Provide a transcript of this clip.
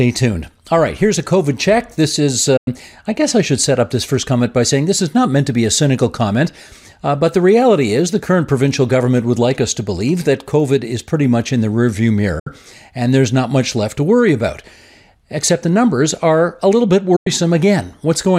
tuned. All right, here's a COVID check. This is, um, I guess I should set up this first comment by saying this is not meant to be a cynical comment. Uh, but the reality is, the current provincial government would like us to believe that COVID is pretty much in the rearview mirror and there's not much left to worry about. Except the numbers are a little bit worrisome again. What's going